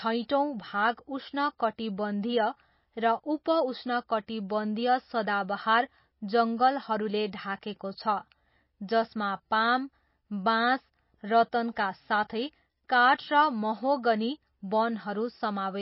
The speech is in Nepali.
छैटौँ भाग उष्णकटिबन्धीय र उप उष्णकटिबन्धीय सदाबहार जङ्गलहरूले ढाकेको छ जसमा पाम, बाँस, रतनका साथै काठ र महोगनी वनहरू समावेश